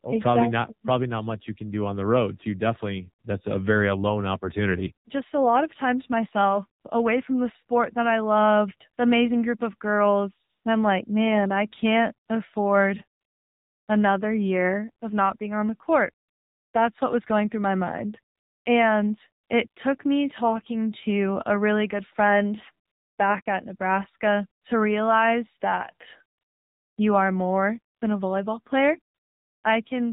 Exactly. Probably not probably not much you can do on the road. So you definitely that's a very alone opportunity. Just a lot of times myself away from the sport that I loved, the amazing group of girls, and I'm like, man, I can't afford another year of not being on the court. That's what was going through my mind. And it took me talking to a really good friend back at Nebraska to realize that you are more than a volleyball player I can